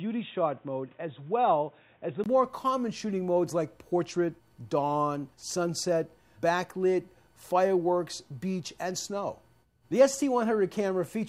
shot mode as well as the more common shooting modes like portrait, dawn, sunset, backlit, fireworks, beach, and snow. The ST100 camera features